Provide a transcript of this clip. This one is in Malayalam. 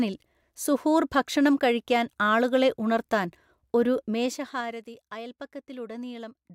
സുഹൂർ ഭക്ഷണം കഴിക്കാൻ ആളുകളെ ഉണർത്താൻ ഒരു മേശഹാരതി അയൽപക്കത്തിലുടനീളം